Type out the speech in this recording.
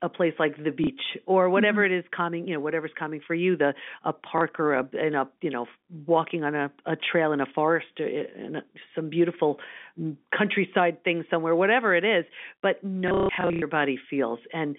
a place like the beach or whatever mm-hmm. it is coming, you know, whatever's coming for you, the a park or a a you know walking on a, a trail in a forest or uh, some beautiful mm, countryside thing somewhere, whatever it is. But note how your body feels, and